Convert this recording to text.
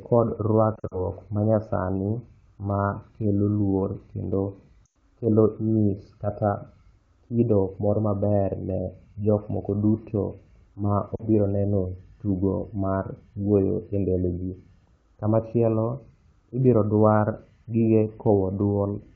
kod rwakruok manyasani makelo luor kendo kelo nyis kata kido mor maber ne jokmoko duto maobiro neno tugo mar wuoyo e mbeleji. Kamachielo ibiro dwar gige kowo duol